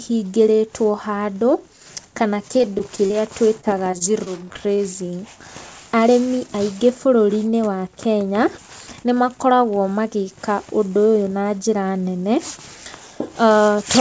ihingĩrĩtwo handũ kana kĩndũ kĩrĩa twĩtaga zero grazing. Arĩmi aingi bũrũri-inĩ wa Kenya nĩ makoragwo magĩka ũndũ ũyũ na njĩra nene